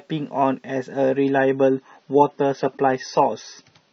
tapping on as a reliable water supply source